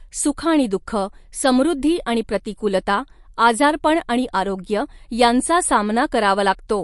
सुख आणि दुःख, समृद्धी आणि प्रतिकूलता, आजारपण आणि आरोग्य यांचा सामना करावा लागतो.